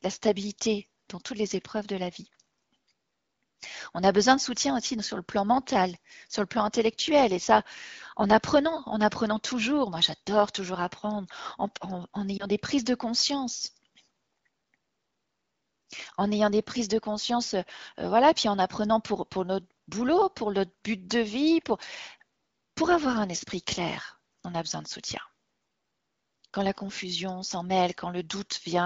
la stabilité dans toutes les épreuves de la vie. On a besoin de soutien aussi sur le plan mental, sur le plan intellectuel, et ça, en apprenant, en apprenant toujours, moi j'adore toujours apprendre, en ayant des prises de conscience, en ayant des prises de conscience, euh, euh, voilà, puis en apprenant pour, pour notre boulot, pour notre but de vie, pour, pour avoir un esprit clair, on a besoin de soutien. Quand la confusion s'en mêle, quand le doute vient,